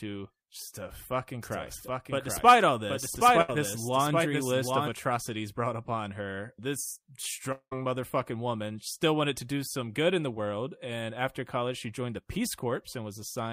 to just to fucking Christ. But despite all this, despite this laundry list of atrocities brought upon her, this strong motherfucking woman still wanted to do some good in the world. And after college, she joined the Peace Corps and was assigned